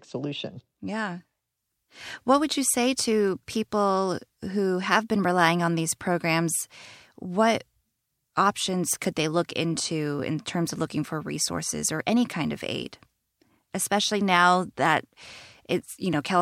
solution. Yeah. What would you say to people who have been relying on these programs? What options could they look into in terms of looking for resources or any kind of aid? Especially now that it's, you know,